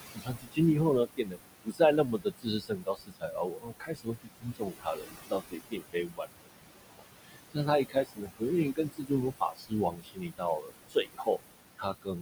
史传奇经历后呢，变得不再那么的自视甚高、恃才傲物，开始会去尊重他人，知道自己并非万能的哈。像他一开始呢，不愿意跟至尊魔法师王心凌，到了最后，他跟